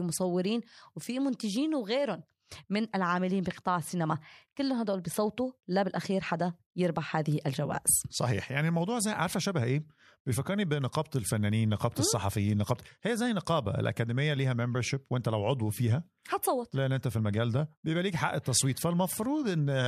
مصورين وفي منتجين وغيرهم من العاملين بقطاع السينما كل هدول بصوتوا لا بالاخير حدا يربح هذه الجوائز صحيح يعني الموضوع زي عارفه شبه ايه بيفكرني بنقابه الفنانين نقابه الصحفيين نقابه هي زي نقابه الاكاديميه ليها ممبرشيب وانت لو عضو فيها هتصوت لان انت في المجال ده بيبقى ليك حق التصويت فالمفروض ان